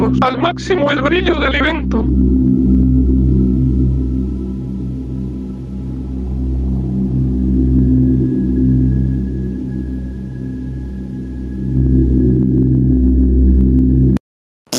al máximo el brillo del evento.